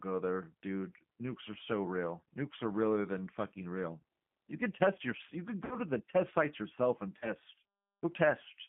go there, dude. Nukes are so real. Nukes are realer than fucking real. You can test your. You can go to the test sites yourself and test. Go test.